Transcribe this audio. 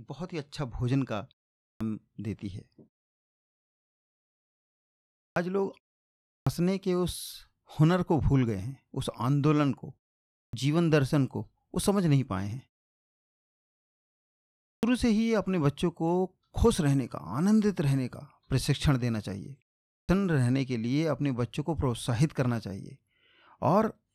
बहुत ही अच्छा भोजन का काम देती है आज लोग हंसने के उस हुनर को भूल गए हैं उस आंदोलन को जीवन दर्शन को वो समझ नहीं पाए हैं शुरू से ही अपने बच्चों को खुश रहने का आनंदित रहने का प्रशिक्षण देना चाहिए प्रसन्न रहने के लिए अपने बच्चों को प्रोत्साहित करना चाहिए और